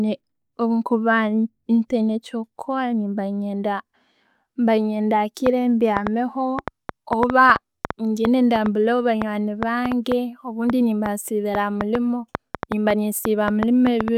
bwenkuba ntaina ekyokukora nemba nenyenda mpanenyenda hakiri mpyameho orba hakiri ngende ndambuleho banywani bange obundi nimba nsibiire hamuliimu, nimba nsibire hamulimu obwire